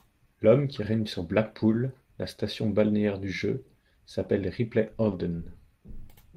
L'homme qui règne sur Blackpool, la station balnéaire du jeu, s'appelle Ripley Holden.